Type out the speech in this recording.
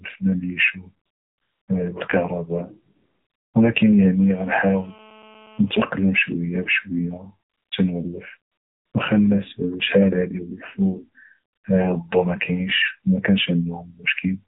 ولفنا نعيشو بالكهرباء ولكن يعني غنحاول نتأقلم شوية بشوية حتى نولف وخا الناس شحال هادي ولفو الضو مكاينش ومكانش عندهم مشكل